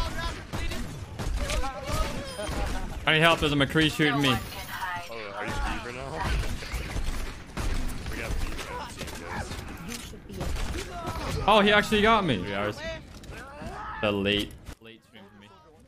I need help. There's a McCree shooting me. Oh, are you Beaver now? Oh, he actually got me. Three hours. The late, late stream for me. I'm barrage.